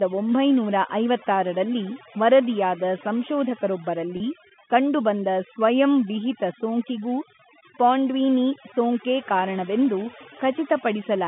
ಒಂಬೈನೂರ ಐವತ್ತಾರರಲ್ಲಿ ವರದಿಯಾದ ಸಂಶೋಧಕರೊಬ್ಬರಲ್ಲಿ ಕಂಡುಬಂದ ಸ್ವಯಂವಿಹಿತ ಸೋಂಕಿಗೂ ಸ್ಪಾಂಡ್ವೀನಿ ಸೋಂಕೇ ಕಾರಣವೆಂದು ಖಚಿತಪಡಿಸಲಾಯಿತು.